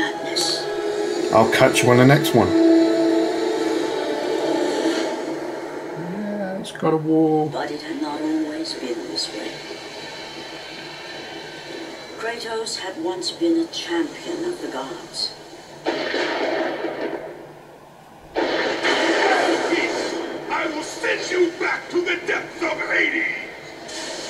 I'll catch you on the next one. Yeah, it's got a wall. But it had not always been this way. Kratos had once been a champion of the gods.